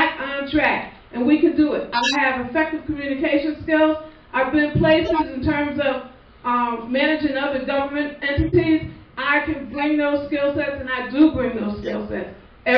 back on track and we can do it. I have effective communication skills. I've been places in terms of um, managing other government entities. I can bring those skill sets, and I do bring those skill sets